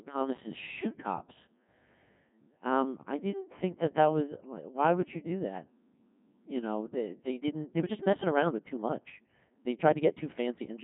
Thomas's shoe tops. Um, I didn't think that that was like. Why would you do that? You know, they they didn't. They were just messing around with too much. They tried to get too fancy and